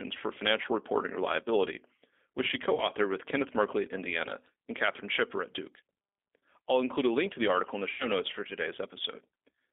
for Financial Reporting Reliability, which she co authored with Kenneth Merkley at Indiana and Katherine Schipper at Duke. I'll include a link to the article in the show notes for today's episode.